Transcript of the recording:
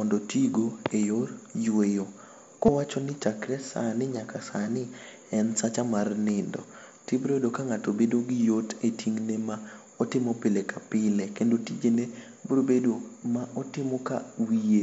mondo o ti go e yor yueyo ka o wacho ni chakre sani nyka sani en sacha mar nindo to ibiro yudo ka ngato bedo gi yot e tingne ma otimo pile ka pile kendo tije ne biro bedo ka otimo ka wiye